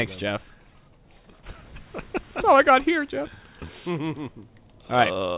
Thanks, Geoff. That's all I got here, Geoff. All right. Uh,